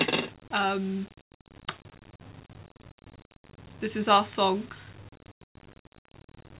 um this is our song.